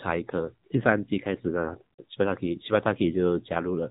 查一科，第三集开始呢西 p a 克西 k y 克就加入了